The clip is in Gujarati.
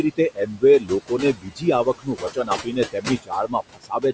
રીતે એમવે લોકોને બીજી આવકનું વચન આપીને તેમની જાળમાં ફસાવે